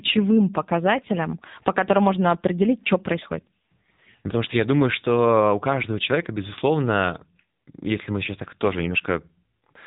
ключевым показателем, по которому можно определить, что происходит? Потому что я думаю, что у каждого человека, безусловно, если мы сейчас так тоже немножко